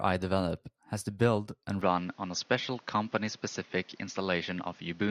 I develop has to build and run on a special company-specific installation of Ubuntu.